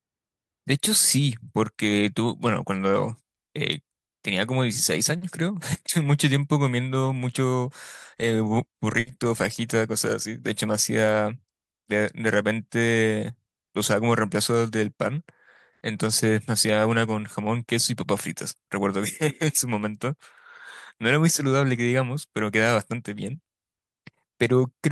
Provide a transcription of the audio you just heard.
De hecho, sí, porque tú, bueno, cuando eh, tenía como 16 años, creo, estuve mucho tiempo comiendo mucho eh, bu- burrito, fajita, cosas así. De hecho, me hacía, de, de repente, lo usaba como reemplazo del pan. Entonces me hacía una con jamón, queso y papas fritas. Recuerdo que en su momento no era muy saludable, que digamos, pero quedaba bastante bien. Pero creo